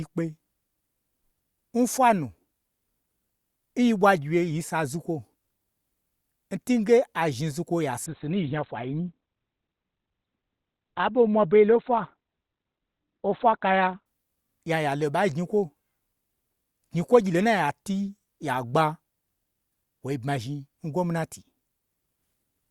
kpe, n fwanu, nyi ɓwa gyiwye yi sa zukwo, n twuge azhni zukwo nu ya sisin yizhna fwayi nyi, aɓo mwa begye lon fwa, ofwa kaya, yan ya lo n ɓai n gnyi kwo, gnyikwo gyi lo nnai a twu yi ya gba, kwoi bmazhni ngwomnati.